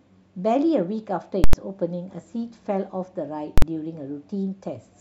barely a week after its opening a seat fell off the ride during a routine tests